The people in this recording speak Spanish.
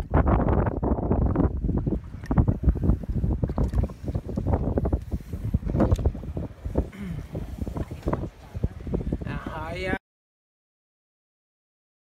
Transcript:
Ajá, ya,